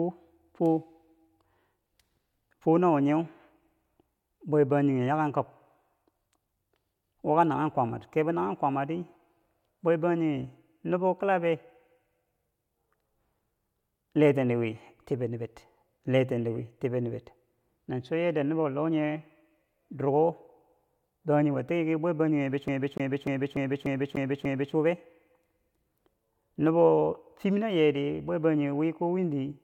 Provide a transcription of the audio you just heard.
fuwo fuwo nawo nyeu bwe bangjinghe bayaken kab wo ka nanyen kwaama kebo nanghen kwaamar di bwe bangjinghe nobo kilabe leten ti wi tiber niber leten ti wi tiber nuber nan cho yadda nubo lonye durko bangjinghebo toki ki bwebangjinghe bichube nubo diim nayeri bwebangjinghe wi ko wiin di